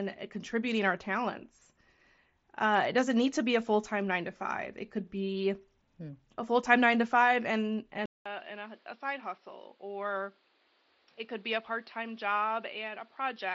contributing our talents. Uh, it doesn't need to be a full time nine to five. It could be hmm. a full time nine to five and and a and a, a side hustle, or it could be a part time job and a project